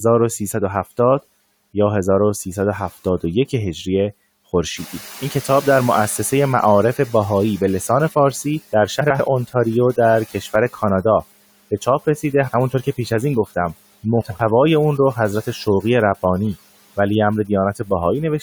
1370 یا 1371 هجری خورشیدی این کتاب در مؤسسه معارف باهایی به لسان فارسی در شهر اونتاریو در کشور کانادا به چاپ رسیده همونطور که پیش از این گفتم محتوای اون رو حضرت شوقی ربانی ولی امر دیانت باهایی